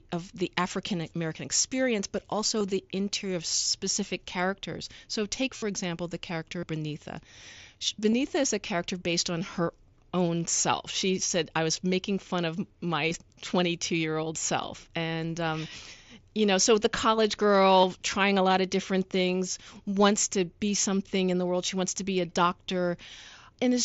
of the African American experience, but also the interior of specific characters. So take for example the character Beneatha. Beneatha is a character based on her own self. She said, "I was making fun of my 22-year-old self," and. Um, you know, so the college girl trying a lot of different things wants to be something in the world. She wants to be a doctor and is,